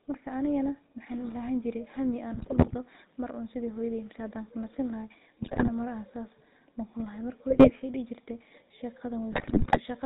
Markaa aanayanna maxaan lahan jiray hami an ku noqdo mar un sidii hooyadeena sadaan ku nasin lahayn masee aan amar asas nuqun lahayn. Markuu hooyadee wixii dhiig jirtay shakadan wuxuu shaqadan